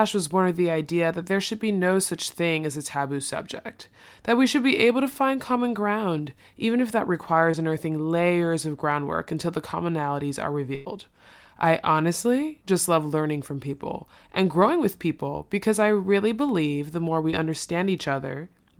was born of the idea that there should be no such thing as a taboo subject, that we should be able to find common ground, even if that requires unearthing layers of groundwork until the commonalities are revealed. I honestly just love learning from people and growing with people because I really believe the more we understand each other,